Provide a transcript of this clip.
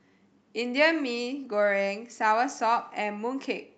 Indian Mee Goreng Soursop and Mooncake